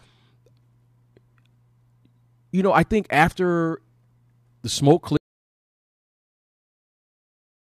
you know, I think after the smoke clears,